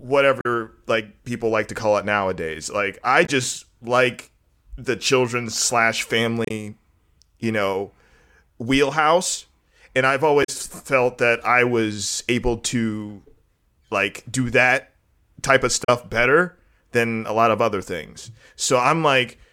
whatever like people like to call it nowadays. Like I just like the children's slash family, you know, wheelhouse. And I've always felt that I was able to like do that type of stuff better than a lot of other things. So I'm like,